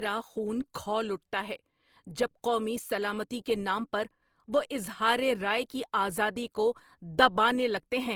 خون کھول اٹھتا ہے جب قومی سلامتی کے نام پر وہ اظہار رائے کی آزادی کو دبانے لگتے ہیں۔